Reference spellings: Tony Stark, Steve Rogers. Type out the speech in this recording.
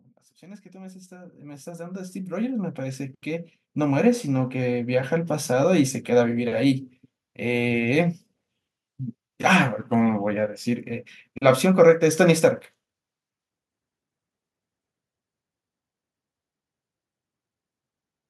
las opciones que tú me está- me estás dando, Steve Rogers me parece que no muere, sino que viaja al pasado y se queda a vivir ahí. Eh, ah, ¿cómo voy a decir? Eh, la opción correcta es Tony Stark.